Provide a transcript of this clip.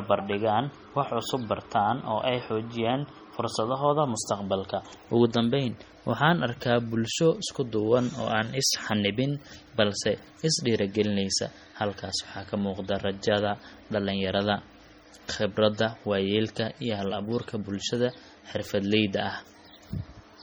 barbardhigaan, wax cusub bartaan, oo ay xoojiyaan fursadahooda mustaqbalka. Ugu dambayn, waxaan arkaa bulsho isku duuban oo aan is xannibin, balse is dhiirogelinaysa. Halkaas waxaa ka muuqda rajada dhalinyarada, khibradda waayeelka, iyo hal-abuurka bulshada xirfadleyda ah.